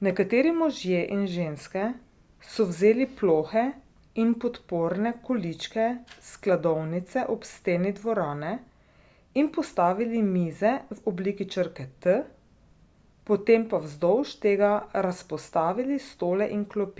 Nekateri možje in ženske so vzeli plohe in podporne količke s skladovnice ob steni dvorane in postavili mize v obliki črke T, potem pa vzdolž tega razpostavili stole in klopi.